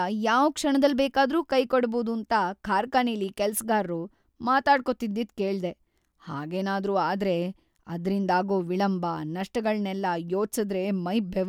ಯಾವ್‌ ಕ್ಷಣದಲ್‌ ಬೇಕಾದ್ರೂ ಕೈಕೊಡ್ಬೋದೂಂತ ಕಾರ್ಖಾನೆಲಿ ಕೆಲ್ಸ್‌ಗಾರ್ರು ಮಾತಾಡ್ಕೊತಿದ್ದಿದ್‌ ಕೇಳ್ದೆ, ಹಾಗೇನಾದ್ರೂ ಆದ್ರೆ ಅದ್ರಿಂದಾಗೋ ವಿಳಂಬ, ನಷ್ಟಗಳ್ನೆಲ್ಲ ಯೋಚ್ಸುದ್ರೇ ಮೈ